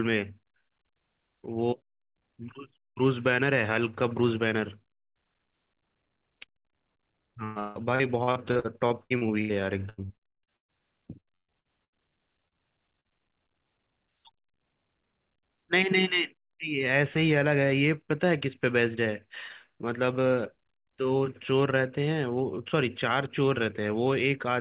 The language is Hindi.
में वो ब्रूस, ब्रूस बैनर है हल्क का ब्रूस बैनर हाँ भाई बहुत टॉप की मूवी है यार एकदम नहीं नहीं नहीं नहीं, ऐसे ही अलग है ये पता है किस पे बेस्ड है मतलब दो चोर रहते हैं वो सॉरी चार चोर रहते हैं वो एक